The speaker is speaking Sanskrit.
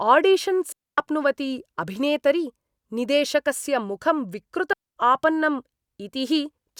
आडिशन् समाप्नुवति अभिनेतरि निदेशकस्य मुखं विकृतम् आपन्नम् इति हि